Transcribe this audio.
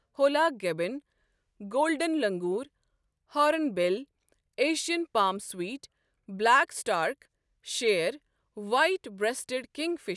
ہولاک gibbon, golden langur, horn bill, Asian palm civet, black stork, شیر، white breasted king